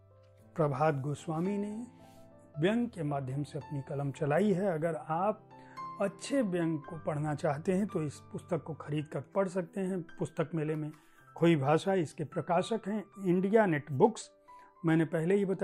प्रभात गोस्वामी ने व्यंग के माध्यम से अपनी कलम चलाई है अगर आप अच्छे व्यंग को पढ़ना चाहते हैं तो इस पुस्तक को खरीद कर पढ़ सकते हैं पुस्तक मेले में खोई भाषा इसके प्रकाशक हैं इंडिया नेट बुक्स मैंने पहले ही